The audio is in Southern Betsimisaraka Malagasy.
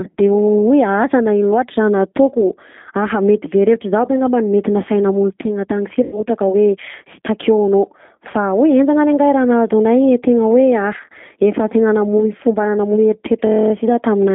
De oy! Asa ino loatry raha nataoko aha mety very hevitra zaho avy angambany mety nasahy namono tena tany si ohatra ka hoe sy takeo anao fa oy! Enjana any e ngahy raha nahazo anahy iny tena hoe aha efa tegna nanohy fo mbana manohy heritritra si za taminanjy